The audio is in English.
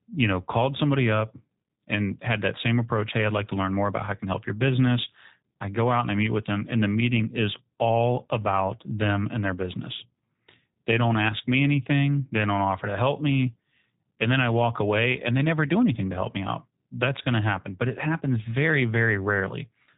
you know, called somebody up and had that same approach. Hey, I'd like to learn more about how I can help your business. I go out and I meet with them, and the meeting is all about them and their business. They don't ask me anything. They don't offer to help me and then I walk away and they never do anything to help me out. That's going to happen, but it happens very, very rarely.